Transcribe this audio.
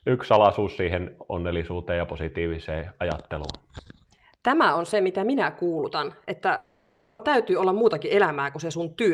yksi salaisuus siihen onnellisuuteen ja positiiviseen ajatteluun. Tämä on se, mitä minä kuulutan, että täytyy olla muutakin elämää kuin se sun työ